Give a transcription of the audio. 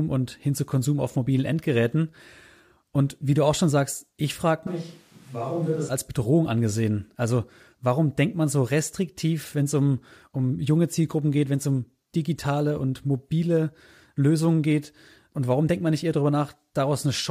und hin zu Konsum auf mobilen Endgeräten, und wie du auch schon sagst, ich frage mich, warum wird das als Bedrohung angesehen? Also warum denkt man so restriktiv, wenn es um, um junge Zielgruppen geht, wenn es um digitale und mobile Lösungen geht? Und warum denkt man nicht eher darüber nach, daraus eine